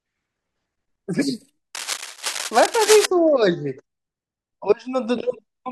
vai fazer isso hoje. Hoje não, du- não-